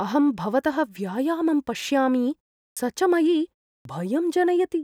अहं भवतः व्यायामं पश्यामि, स च मयि भयं जनयति।